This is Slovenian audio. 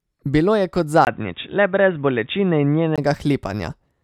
Bilo je kot zadnjič, le brez bolečine in njenega hlipanja.